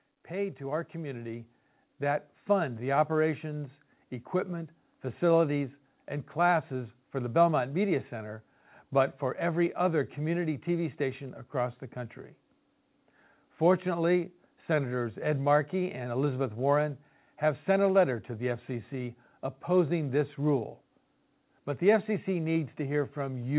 paid to our community that fund the operations, equipment, facilities, and classes for the Belmont Media Center, but for every other community TV station across the country. Fortunately, Senators Ed Markey and Elizabeth Warren have sent a letter to the FCC opposing this rule. But the FCC needs to hear from you